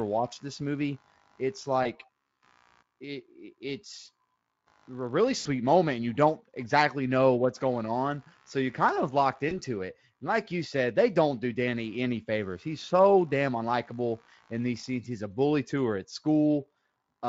watch this movie, it's like it, it's a really sweet moment and you don't exactly know what's going on. So you kind of locked into it. And like you said, they don't do Danny any favors. He's so damn unlikable in these scenes. He's a bully to her at school.